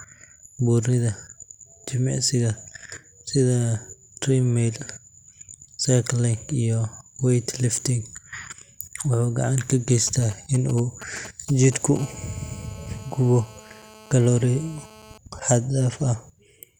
buurnida. Jimicsiga sida treadmill, cycling, iyo weight lifting wuxuu gacan ka geystaa in uu jidhku gubo kalooriyo xad dhaaf ah,